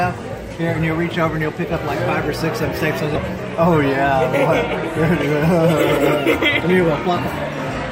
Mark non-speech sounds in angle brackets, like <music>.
Here, and you'll reach over and you'll pick up like five or six of them safe. So go, oh, yeah. <laughs> and you'll go,